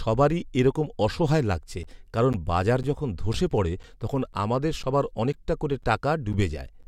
সবারই এরকম অসহায় লাগছে কারণ বাজার যখন ধ্বসে পড়ে, তখন আমাদের সবার অনেকটা করে টাকা ডুবে যায়।